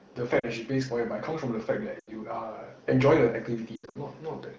the fact that she pays for it but comes from the fact that you're enjoying the activities what not not that